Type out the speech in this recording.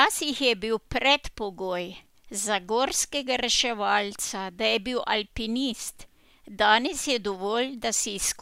Včasih je bil predpogoj za gorskega reševalca, da je bil alpinist, danes je dovolj, da si